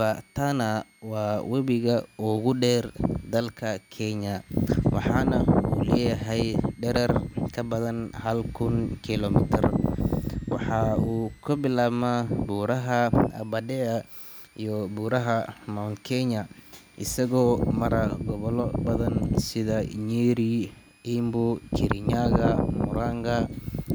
Tana waa webiga ugu dheer dalka Kenya, waxaana uu leeyahay dherer ka badan hal kun kiiloomitir. Waxa uu ka bilaabmaa buuraha Aberdare iyo Buuraha Mount Kenya, isagoo mara gobollo badan sida Nyeri, Embu, Kirinyaga, Murang’a,